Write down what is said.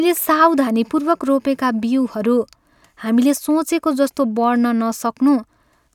सावधानीपूर्वक रोपेका बिउहरू हामीले सोचेको जस्तो बढ्न नसक्नु